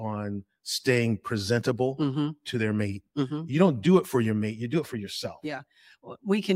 on staying presentable mm-hmm. to their mate. Mm-hmm. You don't do it for your mate, you do it for yourself. Yeah. We can